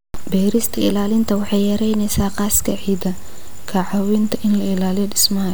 Beerista ilaalinta waxay yaraynaysaa qaska ciidda, ka caawinta in la ilaaliyo dhismaha